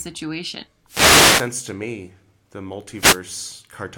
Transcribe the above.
situation. Makes sense to me. The multiverse